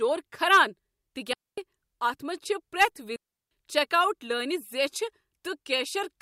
store کھران تکیاز اتھ منٛز چھ پرٛٮ۪تھ وز چیک آوٹ لٲنہٕ زیچھِ تہٕ کیشر